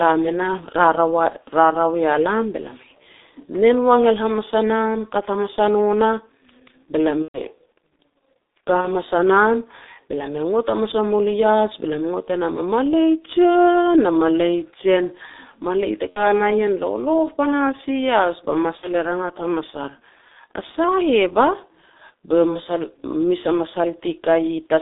lam e nah, rarau rarau ia lam, be lam e nen wangel hamas a nam. Kat hamas a no nah be lam ka hamas a nam, be lam e ngot hamas a mul ias, be lam e ngot e nam a malei jen, a malei jen. Malei te ka na ien e loloh panahas ias ba masal e rangat hamas ar, "A sa heh bah?" Be eiau masal me a masal ti ka i